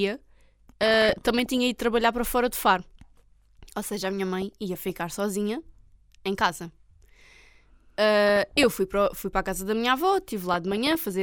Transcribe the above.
dia, uh, também tinha ido trabalhar para fora de Faro. Ou seja, a minha mãe ia ficar sozinha em casa. Uh, eu fui para, fui a casa da minha avó, estive lá de manhã a fazer